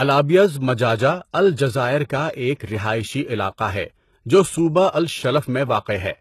El Abiodh مجاجہ الجزائر کا ایک رہائشی علاقہ ہے جو صوبہ الشلف میں واقع ہے۔